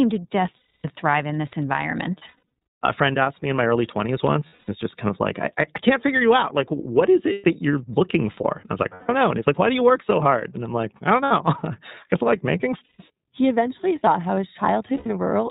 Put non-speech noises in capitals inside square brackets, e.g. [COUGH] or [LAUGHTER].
seemed destined thrive in this environment. A friend asked me in my early 20s once, was just kind of like, I, I can't figure you out. Like, what is it that you're looking for? And I was like, don't know. And he's like, Why do you work so hard? And I'm like, I don't know. [LAUGHS] I guess I like making stuff. He eventually saw how his childhood in rural